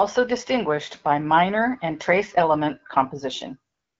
also distinguished by minor and trace element composition.